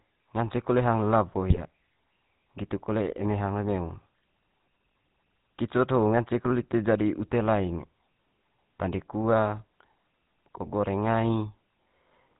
ngance kole hang le lawo hia nggitu kole eme hang le meong. Kicot ho ngance kole lite jadi ute laing pande kuah, ko goreng ngai